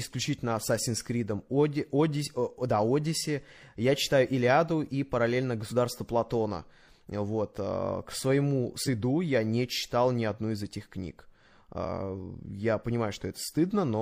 исключительно Assassin's Creed, Оди, Одис, о, да, Одиссе. Я читаю Илиаду и параллельно Государство Платона. Вот, а, к своему стыду я не читал ни одну из этих книг. Я понимаю, что это стыдно, но